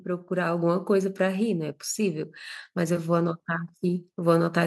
procurar alguma coisa para rir, não é possível. Mas eu vou anotar aqui, eu vou anotar